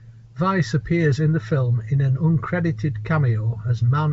Weiss appears in the film in an uncredited cameo as man